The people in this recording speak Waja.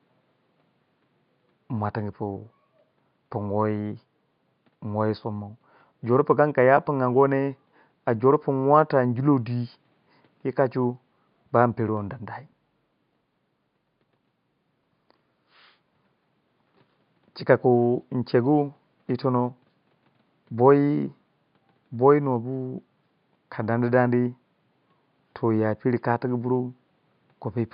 kan woyi kan woyi somma jor pukan ka ya pun anyi neh jor pun wata njulo dwi yi kachu ban pero ndandai, chika kun chegu itono bo yi bo yi nuwa bu ka dan di dani toh ya peri katigu buru kopu yi